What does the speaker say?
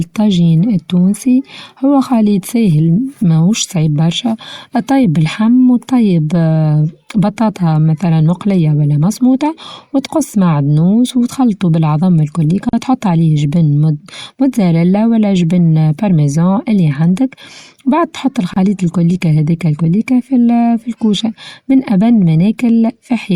الطاچين التونسي هو خليط ساهل ماهوش صعيب برشا، بطيب اللحم بطيب آآ بطاطا مثلا مقلية ولا مصموطة وتقص معدنوس وتخلطو بالعظم الكليكا وتحط عليه چبن موتزاريلا ولا جبن بارميزو اللي عندك بعد تحط الخليط الكوليكا هاديكا الكوليكا في الكوشة من قبل ما ناكل في